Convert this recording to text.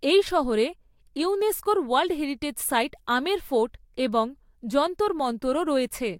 এই শহরে ইউনেস্কোর ওয়ার্ল্ড হেরিটেজ সাইট আমের ফোর্ট এবং যন্তর মন্তরও রয়েছে।